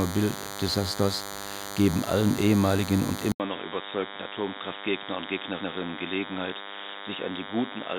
Tschernobyl-Desasters geben allen ehemaligen und immer noch überzeugten Atomkraftgegner und Gegnerinnen Gelegenheit, sich an die guten